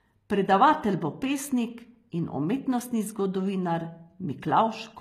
Predavatelj bo pesnik in umetnostni zgodovinar Miklavž